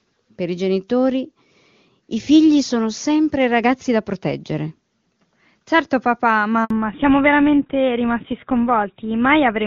Per i genitori, i figli sono sempre ragazzi da proteggere. Certo papà, mamma, siamo veramente rimasti sconvolti, mai avremmo